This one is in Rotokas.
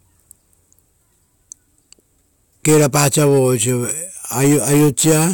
kerapao aiopasia,